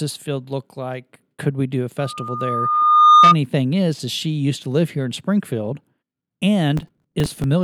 this field look like could we do a festival there funny thing is is she used to live here in springfield and is familiar